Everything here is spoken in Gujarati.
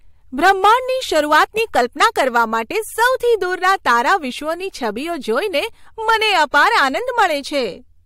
બ્રહ્માંડની શરૂઆતની કલ્પના કરવા માટે સૌથી દૂરના તારાવિશ્વોની છબીઓ જોઈને મને અપાર આનંદ મળે છે.